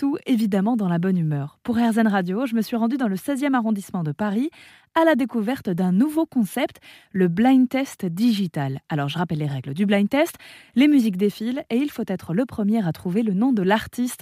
tout évidemment dans la bonne humeur. Pour RZN Radio, je me suis rendu dans le 16e arrondissement de Paris à la découverte d'un nouveau concept, le blind test digital. Alors je rappelle les règles du blind test, les musiques défilent et il faut être le premier à trouver le nom de l'artiste.